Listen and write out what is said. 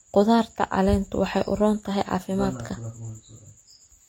Khudaarta caleentu waxay u roon tahay caafimaadka.